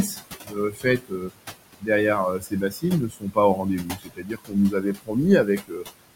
euh, faites euh, derrière euh, ces bassines ne sont pas au rendez-vous. C'est-à-dire qu'on nous avait promis, avec